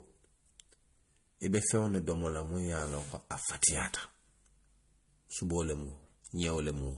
i be feŋo le domo la muŋ ye a loŋ ko a fatiyaata, suboo lemu woo, ňeo lemu